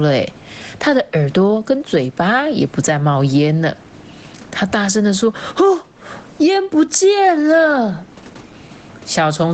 了诶。他的耳朵跟嘴巴也不再冒烟了，他大声的说：“哦，烟不见了。”小虫